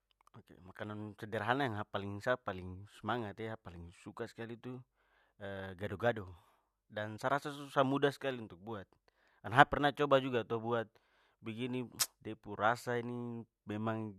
Ok makanan sederhana yang sa paling sa paling smangat e, sa paling suka skali tu gado-gado dan sa rasa sa mudah skali untuk sa buat. Sa pernah coba juga to buat begini, de pu rasa nih memang